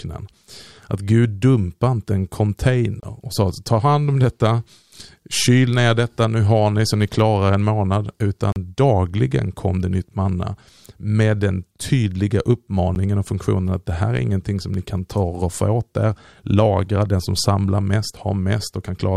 Att Gud dumpar inte en container och sa ta hand om detta, kyl ner detta, nu har ni så ni klarar en månad. Utan dagligen kom det nytt manna med den tydliga uppmaningen och funktionen att det här är ingenting som ni kan ta och roffa åt er, Lagra, den som samlar mest har mest och kan klara